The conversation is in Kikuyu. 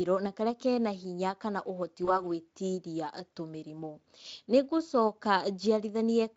na karĩa kena hinya kana ũhoti gwĩtiria tũmĩrimũ. Nĩ ngũcoka njiarithanie